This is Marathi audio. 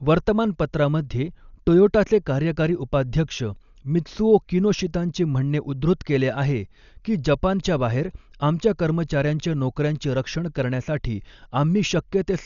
वर्तमानपत्रामध्ये, टोयोटाचे कार्यकारी उपाध्यक्ष मित्सुओ किनोशितांचे म्हणणे उद्धृत केले आहे की, जपानच्या बाहेर, आमच्या कर्मचार्यांच्या नोकऱ्यांचे रक्षण करण्यासाठी आम्ही शक्य ते